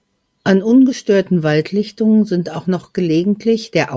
An ungestörten Waldlichtungen sind auch noch gelegentlich der